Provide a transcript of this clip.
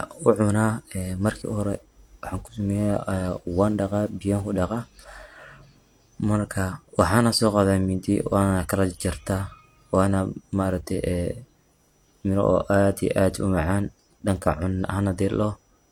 waxan ucunaa, marka uhore waxan kusameeya wan dhaqaa ,biyan kudhaqaa, marka waxana soo qaada mindi wana lakala jajarta wana ma aragte ee miro aad iyo aad umacan dhanka cuna ahan hadii ladhoho